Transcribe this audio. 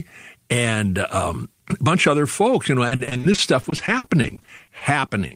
and um, a bunch of other folks, you know, and, and this stuff was happening, happening.